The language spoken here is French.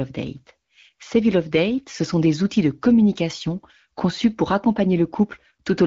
of Date. Seville of Date, ce sont des outils de communication conçus pour accompagner le couple tout au